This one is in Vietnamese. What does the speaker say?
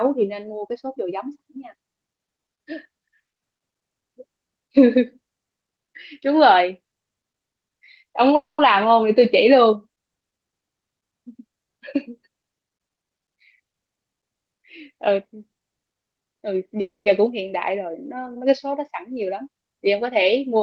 nấu thì nên mua cái sốt dầu giấm sẵn nha đúng rồi ông muốn làm không thì tôi chỉ luôn ừ, ừ giờ cũng hiện đại rồi nó mấy cái sốt nó sẵn nhiều lắm thì em có thể mua